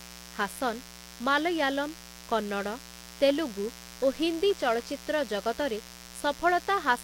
ହାସନ୍‌ ମାଲୟାଲମ, କନ୍ନଡ଼, ତେଲୁଗୁ ଓ ହିନ୍ଦୀ ଚଳଚ୍ଚିତ୍ର ଜଗତରେ ସଫଳତା